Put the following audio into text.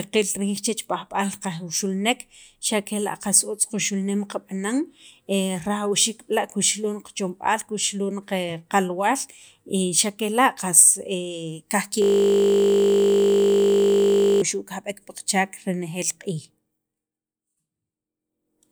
qaqil riij chech pajb'al kajuxulnek xa' kela' qas otz quxulneem qab'anan rajawxiik b'la' kuxulun qachomb'al kuxulun qalwaal y xa' kela' qas kajki'kitek wuxu' kajb'eek pi qachaak renejeel q'iij